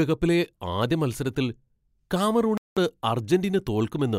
ലോകകപ്പിലെ ആദ്യ മത്സരത്തിൽ കാമറൂണിനോട് അർജന്റീന തോൽക്കുമെന്ന്